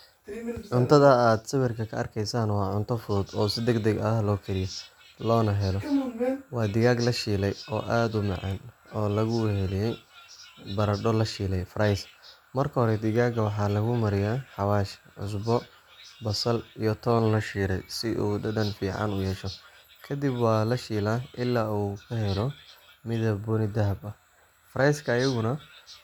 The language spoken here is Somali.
Cuntadan aad sawirka ka arkaysaan waa cunto fudud oo si degdeg ah loo kariyo, loona helo. Waa digaag la shiilay oo aad u macaan, oo lagu weheliyay baradho la shiilay fries. Marka hore digaagga waxaa lagu mariyaa xawaash, cusbo, basal iyo toon la shiiday si uu dhadhan fiican u yeesho, kadibna waa la shiilaa ilaa uu ka helo midab bunni dahabi ah. fries ka iyaguna